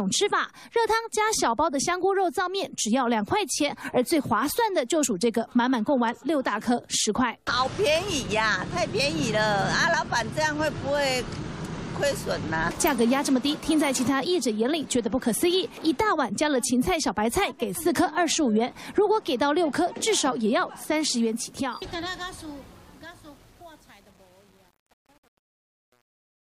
种吃法：热汤加小包的香菇肉臊面，只要两块钱。而最划算的就属这个满满贡丸，六大颗十块，好便宜呀！太便宜了啊！老板这样会不会？亏损呢？价格压这么低，听在其他业者眼里觉得不可思议。一大碗加了芹菜、小白菜，给四颗二十五元；如果给到六颗，至少也要三十元起跳。跟他说，挂菜十都平常